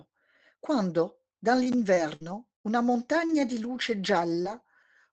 quando Dall'inverno una montagna di luce gialla,